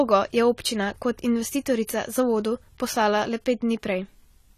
Vlogo je občina kot investitorica zavodu poslala le pet dni prej.